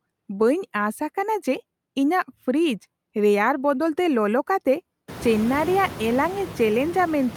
ᱵᱟᱹᱧ ᱟᱸᱥ ᱟᱠᱟᱱᱟ ᱡᱮ ᱤᱧᱟᱹᱜ ᱯᱷᱨᱤᱡᱽ ᱨᱮᱭᱟᱲ ᱵᱚᱫᱚᱞᱛᱮ ᱞᱚᱞᱚ ᱠᱟᱛᱮ ᱪᱮᱱᱱᱟᱭ ᱨᱮᱭᱟᱜ ᱮᱞᱟᱝ ᱮ ᱪᱮᱹᱞᱮᱧᱡᱽᱼᱟ ᱢᱮᱱᱛᱮ